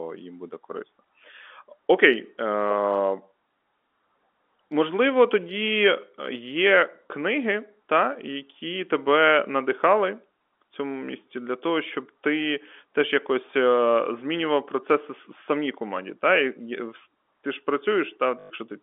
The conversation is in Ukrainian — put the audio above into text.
їм буде корисно. Окей. Е, Можливо, тоді е, є книги, та, які тебе надихали в цьому місці для того, щоб ти теж якось е, змінював процеси в самій команді. Та, і ти ж працюєш, та якщо ти